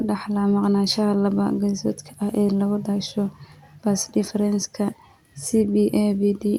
dhaxlaa maqnaanshaha laba-geesoodka ah ee lagu dhasho vas deferenska (CBAVD)?